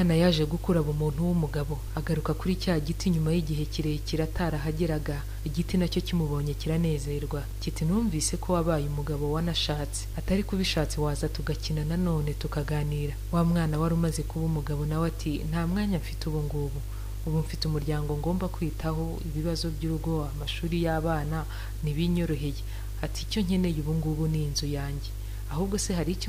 yaje gukuraba umuntu w'umugabo agaruka kuri cya giti nyuma y'igihe kirekire atarahageraga igiti nacyo kimubonye kiranezerwa kiti numvise ko wabaye umugabo wanashatse atari kubishatse waza tugakina nanone tukaganira wa mwana wari umaze kuba umugabo nawe ati nta mwanya mfite ubu ngubu ubu mfite umuryango ngomba kwitaho ibibazo by'urugo amashuri y'abana ntibinyoroheye ati icyo nkeneye ubu ngubu ni inzu yanjye ahubwo se hari icyo